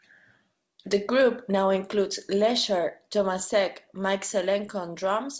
The group now includes Lescher, Tomasek, Mike Zelenko on drums,